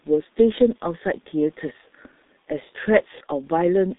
were stationed outside theatres as threats of violence